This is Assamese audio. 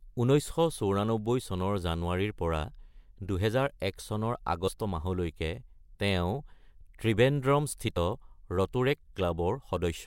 ১৯৯৪ চনৰ জানুৱাৰীৰ পৰা ২০০১ চনৰ আগষ্ট মাহৰলৈকে তেওঁ ত্ৰিভেন্দ্ৰমস্থিত ৰ’টোৰেক্ট ক্লাবৰ সদস্য